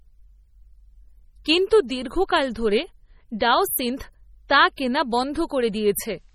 কিন্ত্ত দীর্ঘ কাল ধরে, ডাওসিন্থ, তা কেনা বন‌ধ করে দিয়েছে